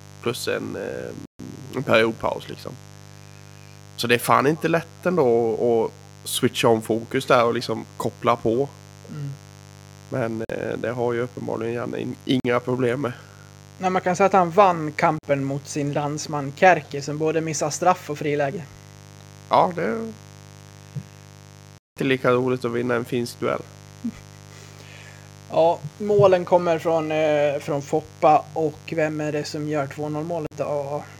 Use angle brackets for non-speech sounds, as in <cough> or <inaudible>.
plus en, eh, en periodpaus liksom. Så det är fan inte lätt ändå att switcha om fokus där och liksom koppla på. Mm. Men eh, det har ju uppenbarligen Janne inga problem med. Nej, man kan säga att han vann kampen mot sin landsman Kärki som både missar straff och friläge. Ja, det är alltid lika roligt att vinna en finsk duell. <laughs> Ja, målen kommer från, eh, från Foppa och vem är det som gör 2-0 målet då?